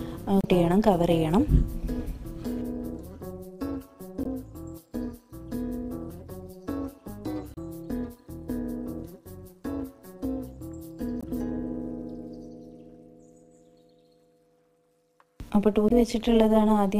ചെയ്യണം കവർ ചെയ്യണം അപ്പോൾ ടൂത്ത് വെച്ചിട്ടുള്ളതാണ്